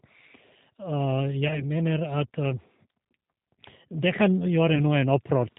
Jeg mener at det kan gjøre noen opprørt.